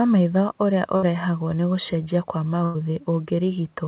maitho ũrĩa ũrehagwo nĩ gũcenjia kwa maũthĩ ũngĩrigitwo